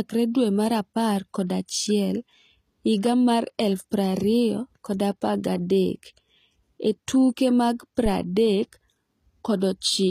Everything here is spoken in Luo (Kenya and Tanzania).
chakre dwe mar apar kod achiel 2013 e tuke 39.